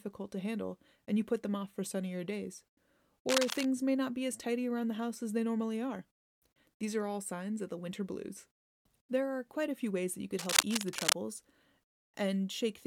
difficult to handle and you put them off for sunnier days. Or things may not be as tidy around the house as they normally are. These are all signs of the winter blues. There are quite a few ways that you could help ease the troubles and shake